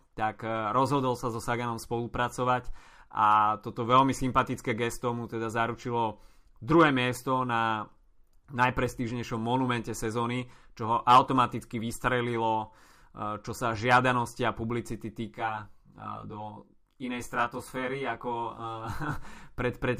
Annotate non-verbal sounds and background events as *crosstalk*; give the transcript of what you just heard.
tak e, rozhodol sa so Saganom spolupracovať a toto veľmi sympatické gesto mu teda zaručilo druhé miesto na najprestížnejšom monumente sezóny, čo ho automaticky vystrelilo, e, čo sa žiadanosti a publicity týka e, do inej stratosféry, ako uh, *laughs* pred